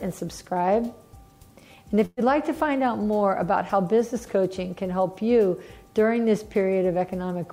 and subscribe. And if you'd like to find out more about how business coaching can help you during this period of economic